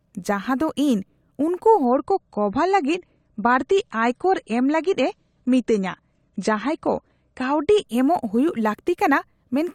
ᱡᱟᱦᱟᱸ ᱫᱚ ᱤᱧ ᱩᱱᱠᱩ ᱦᱚᱲ ᱠᱚ ᱠᱚᱵᱷᱟᱨ ᱞᱟᱹᱜᱤᱫ ᱵᱟᱹᱲᱛᱤ ᱟᱭᱠᱚᱨ ᱮᱢ ᱞᱟᱹᱜᱤᱫ ᱮ ᱢᱤᱛᱟᱹᱧᱟ ᱡᱟᱦᱟᱸᱭ ᱠᱚ ᱠᱟᱹᱣᱰᱤ ᱮᱢᱚᱜ ᱦᱩᱭᱩᱜ ᱞᱟᱹᱠᱛᱤ ᱠᱟᱱᱟ ᱢᱮᱱᱠᱷᱟᱱ